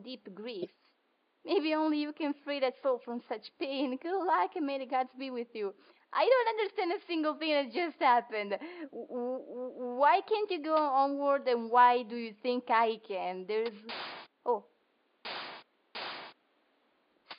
deep grief. Maybe only you can free that soul from such pain. Good luck and may the gods be with you. I don't understand a single thing that just happened. Why can't you go onward and why do you think I can? There's... Oh.